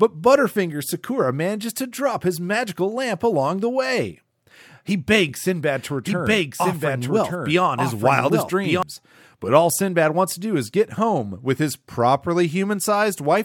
but Butterfinger Sakura manages to drop his magical lamp along the way. He begs Sinbad to return, offering wealth beyond his wildest dreams. But all Sinbad wants to do is get home with his properly human sized wife